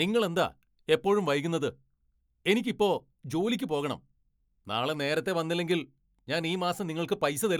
നിങ്ങൾ എന്താ എപ്പോഴും വൈകുന്നത്? എനിക്ക് ഇപ്പോ ജോലിക്ക് പോകണം! നാളെ നേരത്തെ വന്നില്ലെങ്കിൽ ഞാൻ ഈ മാസം നിങ്ങൾക്ക് പൈസ